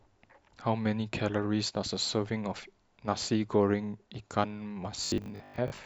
How Many Calories Does A Serving of Nasi Goreng Ikan Masin Have